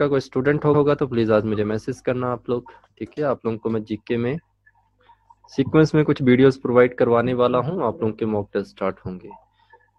का कोई स्टूडेंट होगा तो प्लीज़ आज मुझे मैसेज करना आप लोग ठीक है आप लोगों को मैं जीके में सीक्वेंस में कुछ वीडियोस प्रोवाइड करवाने वाला हूं आप लोगों के मॉक टेस्ट स्टार्ट होंगे